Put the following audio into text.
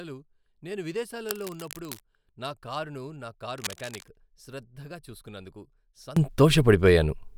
నెలలు నేను విదేశాలలో ఉన్నప్పుడు నా కారును నా కారు మెకానిక్ శ్రద్ధగా చూసుకున్నందుకు సంతోషపడిపోయాను.